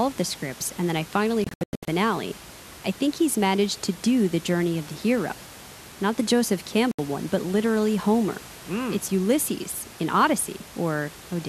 of the scripts and then I finally heard the finale, I think he's managed to do the journey of the hero. Not the Joseph Campbell one, but literally Homer. Mm. It's Ulysses in Odyssey, or